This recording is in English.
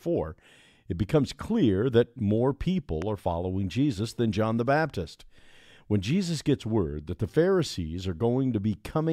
4, it becomes clear that more people are following Jesus than John the Baptist. When Jesus gets word that the Pharisees are going to be coming